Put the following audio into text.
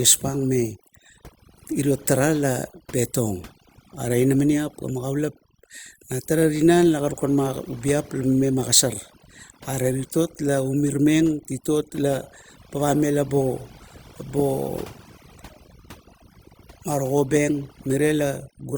ties tung irio tara labetong la inamaniap ga magaulap, na tara tinan la karukan mau ubiap la mime magosar, are titot la umir meng, titot la pavamela bo maro kobeng, mire la gura